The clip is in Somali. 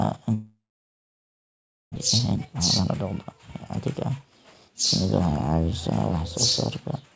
ahayn xoolaha la dhaqdo ee caadiga ah. Shinnidu waxay caawisaa wax soo saarka